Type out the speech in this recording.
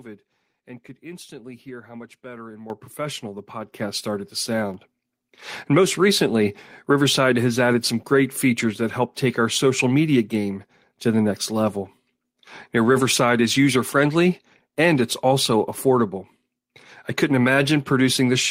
and could instantly hear how much better and more professional the podcast started to sound. And most recently, Riverside has added some great features that help take our social media game to the next level. You Riverside is user friendly and it's also affordable. I couldn't imagine producing this